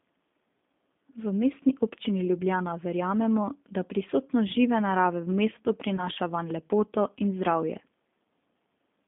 V Mestni občini Ljubljana verjamemo, da prisotnost žive narave v mestu prinaša vanj lepoto in zdravje.